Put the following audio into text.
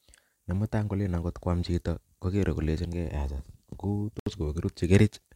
nemutai ngolen akot kwaam chito kokere kolenching'e acha toos kokirutyi Kerich